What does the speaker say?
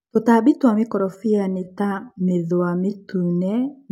Tũtambi cia mĩkorobia nĩta mĩthũa mĩtune,